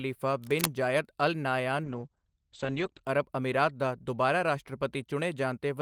ਖ਼ਲੀਫ਼ਾ bin Zayed Al Nahyan ਨੂੰ ਸੰਯੁਕਤ ਅਰਬ ਅਮੀਰਾਤ ਦਾ ਦੁਬਾਰਾ ਰਾਸ਼ਟਰਪਤੀ ਚੁਣੇ ਜਾਣ ਤੇ